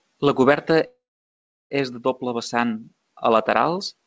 La coberta és de doble vessant a laterals